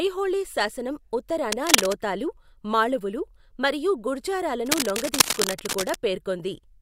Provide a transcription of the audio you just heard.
ఐహోళే శాసనం ఉత్తరాన లోతాలు, మాళవులు మరియు గుర్జారాలను లొంగదీసుకున్నట్లు కూడా పేర్కొంది.